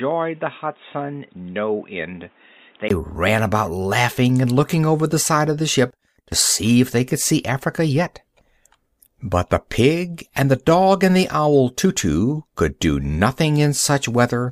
the hot sun no end. They ran about laughing and looking over the side of the ship to see if they could see Africa yet. But the pig and the dog and the owl Too-Too could do nothing in such weather,